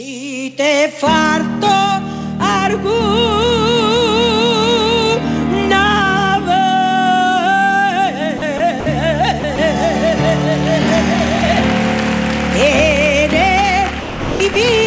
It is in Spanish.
si te falto algún.